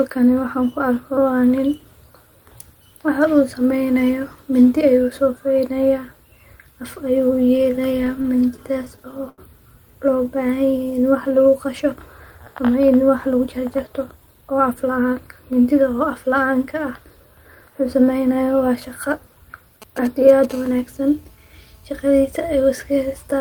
Halkani waxan kuarko wa nin, wuxuu sameynayo mindi ayuu soofeynaya aaf ayuu u yelaya mindidhas oo loo bahan yahay in wax lagu qasho ama in wax lagu jarjarto mindidha oo af laanka aah. Muxuu sameynaya wa shaqaa aad iyo aad u wanagsan, shaqadhisa ayuu iska haysta